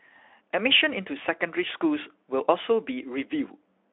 admission into secondary schools will also be reviewed